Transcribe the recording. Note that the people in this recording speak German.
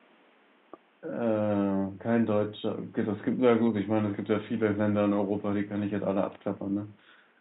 äh, kein Deutscher. Okay, das gibt ja gut. Ich meine, es gibt ja viele Länder in Europa, die kann ich jetzt alle abklappern, ne?